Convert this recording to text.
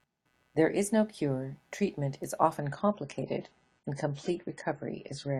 There is no cure, treatment is often complicated, and complete recovery is